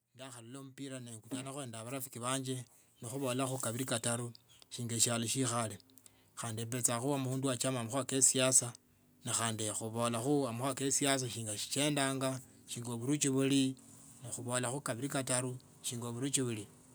ndakhalola mpira nenjendakho nende amarafiki wanje nekhubolokho makhuwa kabili katani shinga shialo shikhali khandi embecha mundu wachama siasa nesichendanganga bali bunichu buli nekhubolakho kabili katani chinga banichi buli